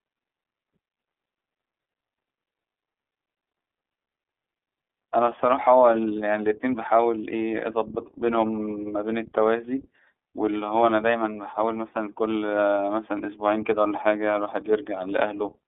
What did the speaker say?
أنا الصراحة هو ال- يعني الاتنين بحاول إيه أظبط بينهم ما بين التوازي واللي هو أنا دايما بحاول مثلا كل آه، مثلا أسبوعين كده ولا حاجة الواحد يرجع لأهله